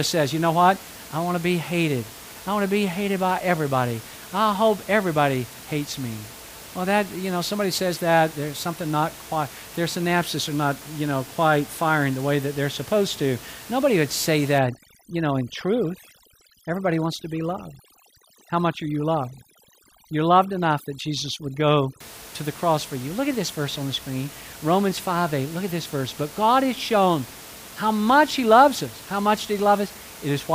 says, you know what? I want to be hated. I want to be hated by everybody. I hope everybody hates me. Well, that, you know, somebody says that, there's something not quite, their synapses are not, you know, quite firing the way that they're supposed to. Nobody would say that, you know, in truth. Everybody wants to be loved. How much are you loved? You're loved enough that Jesus would go to the cross for you. Look at this verse on the screen Romans 5 8. Look at this verse. But God has shown how much He loves us. How much did He love us? It is